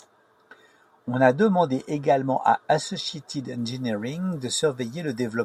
On a demandé également à Associated Engineering de surveiller le développement